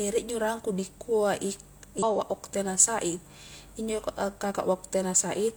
rie njo urangku dikua ik, wawa oktana said, injo ik kaka wawa oktiana said